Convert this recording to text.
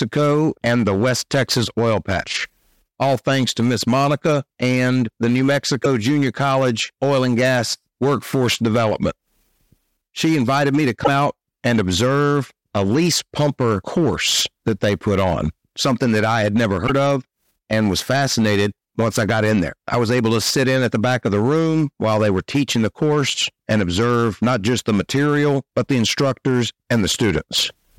Mexico, and the West Texas oil patch. All thanks to Miss Monica and the New Mexico Junior College Oil and Gas Workforce Development. She invited me to come out and observe a lease pumper course that they put on, something that I had never heard of and was fascinated once I got in there. I was able to sit in at the back of the room while they were teaching the course and observe not just the material, but the instructors and the students.